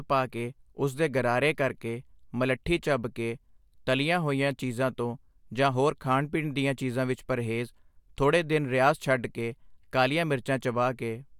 ਪਾ ਕੇ ਉਸਦੇ ਗਰਾਰੇ ਕਰਕੇ ਮਲੱਠੀਂ ਚੱਬ ਕੇ ਤਲੀਆਂ ਹੋਈਆਂ ਚੀਜ਼ਾਂ ਤੋਂ ਜਾਂ ਹੋਰ ਖਾਣ ਪੀਣ ਦੀਆਂ ਚੀਜ਼ਾਂ ਵਿੱਚ ਪਰਹੇਜ਼ ਥੋੜ੍ਹੇ ਦਿਨ ਰਿਆਜ਼ ਛੱਡ ਕੇ ਕਾਲੀਆਂ ਮਿਰਚਾਂ ਚਬਾ ਕੇ